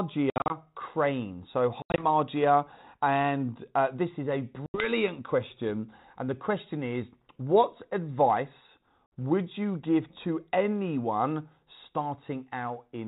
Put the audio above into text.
Margia Crane. So, hi, Margia. And uh, this is a brilliant question. And the question is what advice would you give to anyone starting out in